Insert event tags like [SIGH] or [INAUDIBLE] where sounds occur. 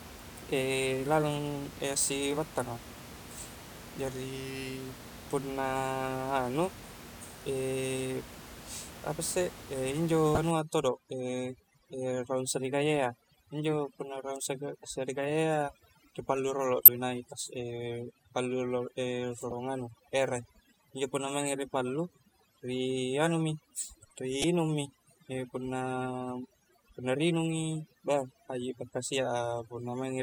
[HESITATION] Lalang assi'battanga jari' punna anu' e' apa isse' injo' anua to do', e' e' raung' sarikaya' ya, injo' punna raung' sarikaya' ya ki pallu rolo, nai' ta'si pallu', e' pagaung nganu' ere', injo' punna maengi ri' pallu', ri' anumi kah i' nginungmi punna ri' nginungi' beh haji'i pakasia'a punna maengi